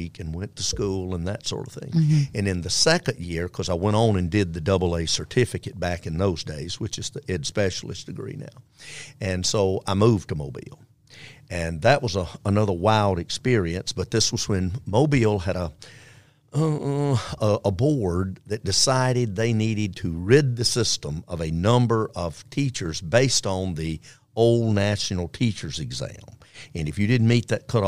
and went to school and that sort of thing. Mm-hmm. And in the second year, because I went on and did the double A certificate back in those days, which is the ed specialist degree now. And so I moved to Mobile. And that was a, another wild experience, but this was when Mobile had a uh, a, uh, a, board that decided they needed to rid the system of a number of teachers based on the old national teachers exam. And if you didn't meet that cutoff